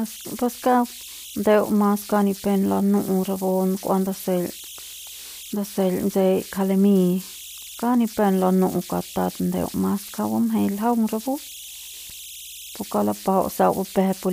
Pus kauk ndeu mas kauk ni pep lanu'u rapu kua ndaseil ndaseil tsei ja limiñ kauk ni pep lanu'u katat ndeu mas ngja bumjei ljaung rapu pu kauk lapajau pus sau bupje